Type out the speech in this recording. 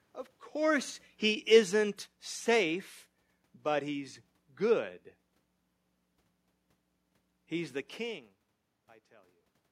Of course he isn't safe, but he's good. He's the king, I tell you.